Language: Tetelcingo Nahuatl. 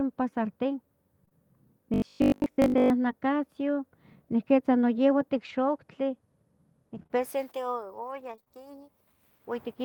ipan satepen. Nichihchiua sente nahnacasyoh niquitza noyeu ticxoctli, nicpeya sente olla ihquin uo iquin